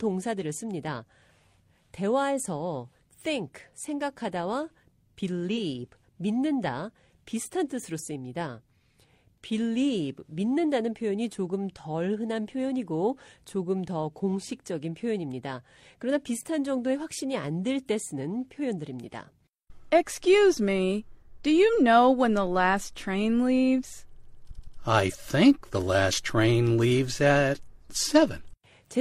동사들을 씁니다. 대화에서 think 생각하다와 believe 믿는다 비슷한 뜻으로 쓰입니다. believe 믿는다는 표현이 조금 덜 흔한 표현이고 조금 더 공식적인 표현입니다. 그러나 비슷한 정도의 확신이 안들때 쓰는 표현들입니다. Excuse me. Do you know when the last train leaves? I think the last train leaves at 7. 제